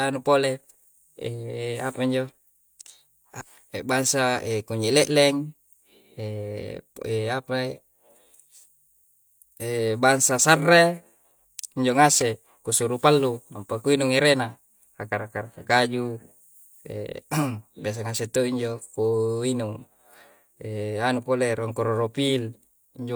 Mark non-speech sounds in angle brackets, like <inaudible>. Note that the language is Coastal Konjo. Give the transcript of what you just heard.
<hesitation> anu pole <hesitation> apa injo, <hesitation> bassa <hesitation> konje le'leng <hesitation> apa <hesitation> <hesitation> bassa sa'rre. Injo ngase ku suru pallu, ampaka kuinu nurena, akara kaju <hesitation> besse angaseng ton ji' pooinu <hesitation> anu rong kororofil injo